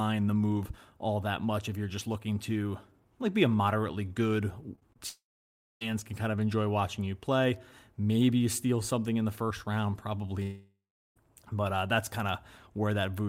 mind the move all that much if you're just looking to like be a moderately good fans can kind of enjoy watching you play. Maybe you steal something in the first round, probably But uh, that's kind of where that